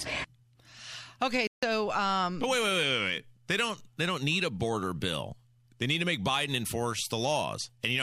Okay, so um, but wait, wait, wait, wait, wait. They don't they don't need a border bill. They need to make Biden enforce the laws. And you know